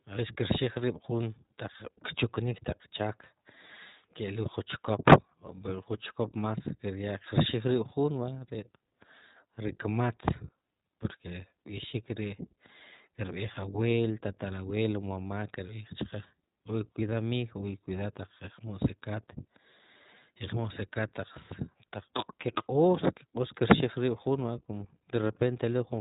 Aces kir xijrib' jun ta'q kchuknik ta'q pchak ke'lul jun chkop ju chkop mas kirya' kirxij rib' jun verdad ri kmatz poque kb'ixik ri' kirb'ib abuelo tatarabuelo mamá kirb'j cheqe k'o i cuidado mijo taq keqmul zacate ta'q keq'ooj kerxij rb' jun verdad de repente telul jun